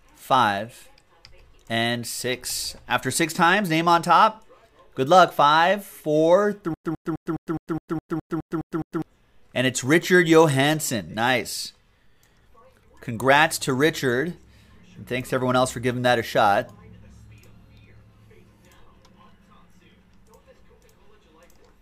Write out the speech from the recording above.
five, and six. After six times, name on top. Good luck. Five, four, three, And it's Richard Johansson. Nice. Congrats to Richard. And thanks everyone else for giving that a shot.